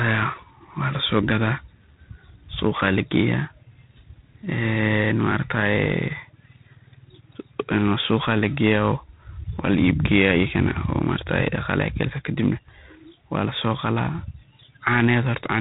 waa laso gadaa, suqaa lageya oo ee maaragataye waa la iibgeya ii kana ,kadibna waa lasoqalaa, canahedha horta